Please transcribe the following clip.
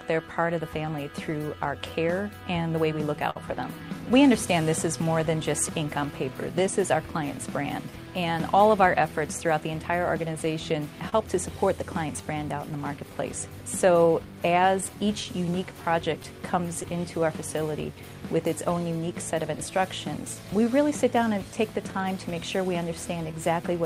they're part of the family through our care and the way we look out for them. We understand this is more than just ink on paper. This is our client's brand, and all of our efforts throughout the entire organization help to support the client's brand out in the marketplace. So as each unique project comes into our facility with its own unique set of instructions, we really sit down and take the time to make sure we understand exactly